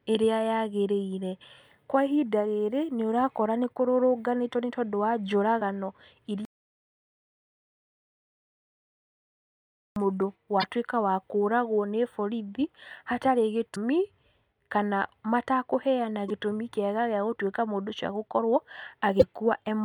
ĩrĩa yagĩrĩire, kwa ihinda rĩrĩ, nĩũrakora nĩkũrũrũnganĩtwo, nĩ tondũ wa njũragano i mũndũ watuĩka wa kũragwo nĩ borithi, hatarĩ gĩtũmi, kana matekũheana gĩtũmi kĩega gĩa gũtuĩka mũndũ ũcio agĩkorwo agĩkua e